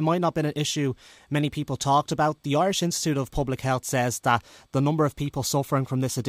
might not have been an issue many people talked about. The Irish Institute of Public Health says that the number of people suffering from this